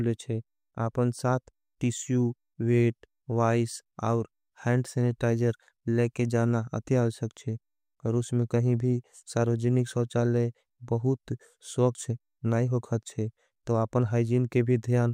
भूले छे आपन साथ टिस्यू वेट। वाइस और हैंड सेनेटाजर लेकर जाना अत्याल सक छे और। उसमें कहीं भी सारोजीनिक सौचाले बहुत सूख छे नहीं होगा छे। तो आपन हाईजीन के भी ध्यान